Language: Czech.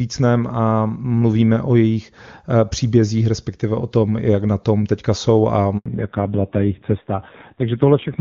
Svícnem a mluvíme o jejich eh, příbězích, respektive o tom, jak na tom teďka jsou a jaká byla ta jejich cesta. Takže tohle všechno